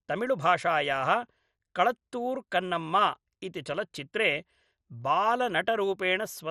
तमिळुभाषायाः कळत्तूर् कन्नम्मा इति चलच्चित्रे बालनटरूपेण